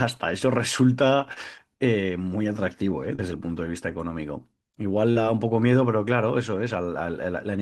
hasta eso resulta eh, muy atractivo, ¿eh? Desde el punto de vista económico. Igual da un poco miedo, pero claro, eso es, al- al- la la